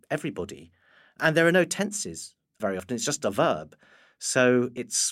everybody. And there are no tenses very often, it's just a verb. So it's